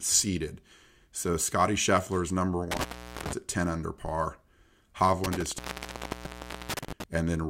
seeded. So Scottie Scheffler is number one. at 10 under par. Hovland And then